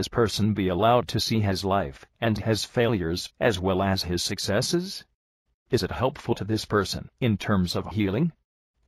person be allowed to see his life and his failures as well as his successes? Is it helpful to this person in terms of healing?